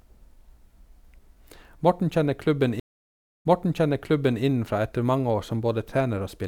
Morten kjenner klubben innenfra etter mange år som både trener og